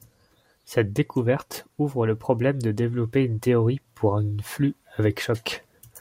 Cette découverte ouvre le problème de développer une théorie pour une flux avec chocs.